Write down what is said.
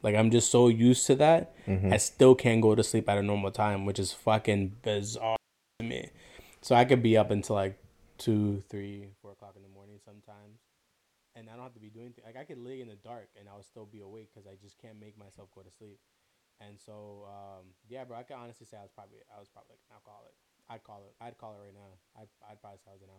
Like I'm just so used to that, mm-hmm. I still can't go to sleep at a normal time, which is fucking bizarre me. So I could be up until like two, three, four o'clock in the morning sometimes, and I don't have to be doing anything. Like I could lay in the dark and I would still be awake because I just can't make myself go to sleep. And so, um, yeah, bro, I can honestly say I was probably I was probably like an alcoholic. I'd call it. I'd call it right now. I'd I'd probably say I was an